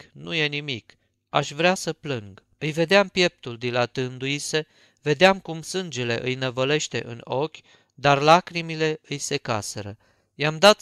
nu e nimic. Aș vrea să plâng. Îi vedeam pieptul dilatându-i-se, vedeam cum sângele îi năvălește în ochi, dar lacrimile îi secaseră. I-am dat